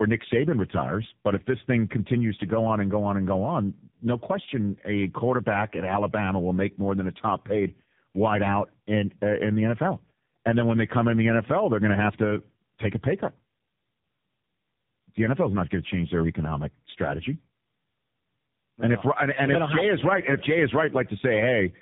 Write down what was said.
Nick Saban retires, but if this thing continues to go on and go on and go on, no question a quarterback at Alabama will make more than a top paid wideout in uh, in the NFL. And then when they come in the NFL, they're going to have to take a pay cut. The NFL is not going to change their economic strategy. Well, and if and, and if Jay is right, and if Jay is right, like to say, hey,